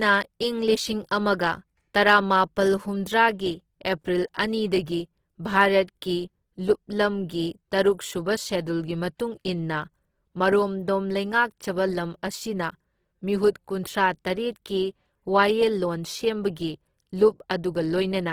ꯢꯪ ꯂꯤꯁꯤꯡ ꯑꯃꯒ ꯇꯔꯥꯃꯥꯄꯜ ꯍꯨꯝꯗ꯭ꯔꯥꯒꯤ ꯑꯦꯄ꯭ꯔꯤꯜ ꯑꯅꯤꯗꯒꯤ ꯚꯥꯔꯠꯀꯤ ꯂꯨꯞꯂꯝꯒꯤ ꯇꯔꯨꯛꯁꯨꯕ ꯁꯦꯗꯨꯜꯒꯤ ꯃꯇꯨꯡ ꯏꯟꯅ ꯃꯥꯔꯣꯝꯗꯣꯝ ꯂꯩꯉꯥꯛꯆꯕ ꯂꯝ ꯑꯁꯤꯅ ꯃꯤꯍꯨꯠ ꯀꯨꯟꯊ꯭ꯔꯥ ꯇꯔꯦꯠꯀꯤ ꯋꯥꯌꯦꯜꯂꯣꯟ ꯁꯦꯝꯕꯒꯤ ꯂꯨꯞ ꯑꯗꯨꯒ ꯂꯣꯏꯅꯅ